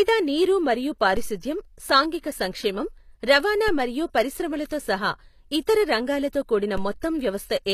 లేదా నీరు మరియు పారిశుధ్యం, సాంఘిక సంక్షేమం, రవాణా మరియు పరిశ్రమలతో సహా ఇతర రంగాలతో కూడిన మొత్తం వ్యవస్థ